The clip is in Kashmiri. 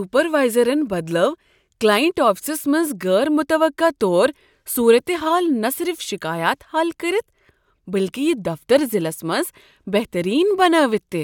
سپروایزرن بدلٲو کلاینٛٹ آفسس منٛز غیر متوقع طور صورت حال نہ صرف شکایات حل کٔرتھ بلکہ یہ دفتر ضلعس منز بہترین بنٲوتھ تہ۔